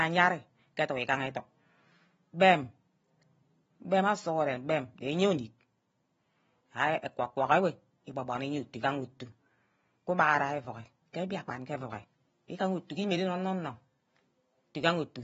aye ari ke edug egaha edug gbem gbem awor sughuren gbem ndi yor orick ah egwor-gwor ewe igbor-bonor igaha oh, ke ubaghara ewuror, ke mbiakpan ke evuror, igaha otu ime-meren onor-nor igaha otu